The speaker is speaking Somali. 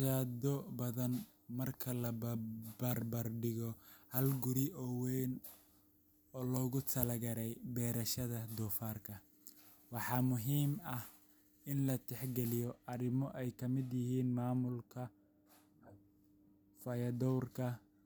badan marka la barbar dhigo hal guri oo weyn oo loogu talagalay beerashada doofaarka, waxaa muhiim ah in la tixgeliyo arrimo ay ka mid yihiin maamulka, fayadhowrka,